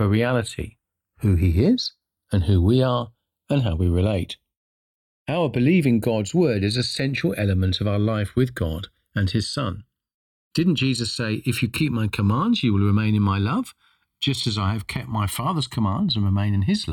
reality who he is, and who we are and how we relate. Our believing God's word is a central element of our life with God and his Son. Didn't Jesus say, If you keep my commands, you will remain in my love, just as I have kept my Father's commands and remain in his